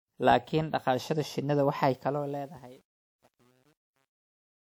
laakiin dhaqashada shinnidu waxay kaloo leedahay waxyeelooyin dhowr ah